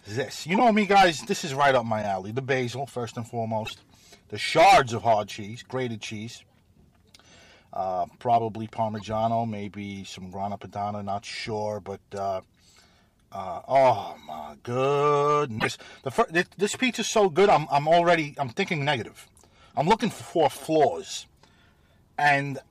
this. You know me, guys, this is right up my alley. The basil, first and foremost. The shards of hard cheese, grated cheese. Uh, probably Parmigiano, maybe some Grana Padana, not sure, but uh, uh, oh my goodness, the fir- is this pizza's so good. I'm I'm already I'm thinking negative. I'm looking for flaws, and